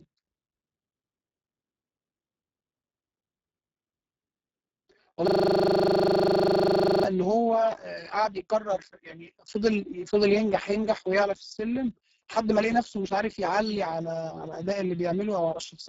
والله ان هو آه، قعد يكرر في- يعني فضل فضل ينجح ينجح ويعلى في السلم لحد ما لقى نفسه مش عارف يعلي على على الاداء اللي بيعمله او على الشخصيات